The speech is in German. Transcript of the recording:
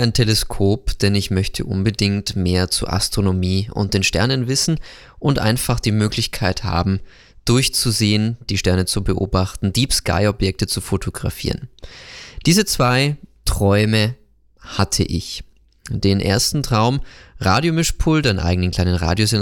ein Teleskop, denn ich möchte unbedingt mehr zu Astronomie und den Sternen wissen und einfach die Möglichkeit haben, durchzusehen, die Sterne zu beobachten, Deep Sky Objekte zu fotografieren. Diese zwei Träume hatte ich. Den ersten Traum, Radiomischpult, einen eigenen kleinen Radiosender